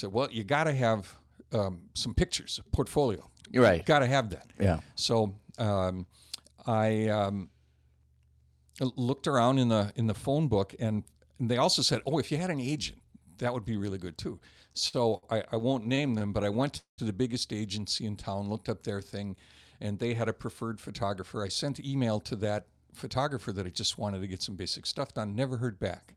said, "Well, you got to have um, some pictures, a portfolio. You're right. Got to have that." Yeah. So um, I um, looked around in the in the phone book, and they also said, "Oh, if you had an agent." that would be really good too. So I, I won't name them, but I went to the biggest agency in town, looked up their thing, and they had a preferred photographer. I sent email to that photographer that I just wanted to get some basic stuff done, never heard back.